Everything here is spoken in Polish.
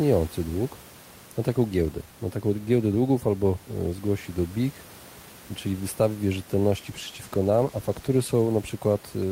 nieistniejący dług na taką giełdę, na taką giełdę długów albo y, zgłosi do BIG, czyli wystawi wierzytelności przeciwko nam, a faktury są na przykład